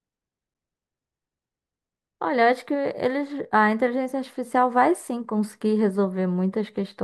Olha, acho que eles, a inteligência artificial vai sim conseguir resolver muitas questões,